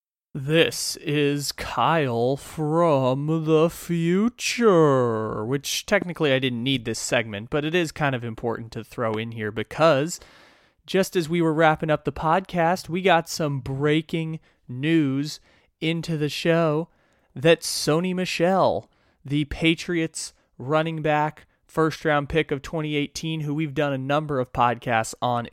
This is Kyle from the future, which technically I didn't need this segment, but it is kind of important to throw in here because just as we were wrapping up the podcast, we got some breaking news into the show that Sony Michel, the Patriots running back first round pick of 2018, who we've done a number of podcasts on